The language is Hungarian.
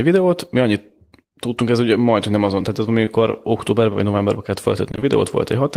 egy videót, mi annyit tudtunk, ez ugye majd, hogy nem azon, tehát ez amikor októberben vagy novemberben kellett feltölteni a videót, volt egy